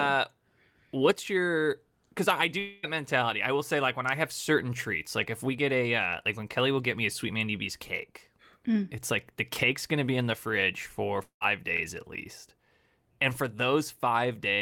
Uh, what's your? Because I, I, do mentality. I will say, like when I have certain treats, like if we get a, uh, like when Kelly will get me a Sweet Mandy B's cake, mm. it's like the cake's gonna be in the fridge for five days at least, and for those five